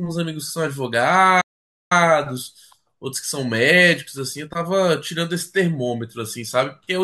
uns amigos que são advogados, outros que são médicos, assim. Eu tava tirando esse termômetro, assim, sabe? Porque a